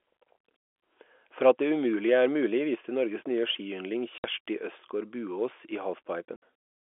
For at det umulige er mulig viste Norges nye skiyndling Kjersti Østgaard Buaas i halfpipen.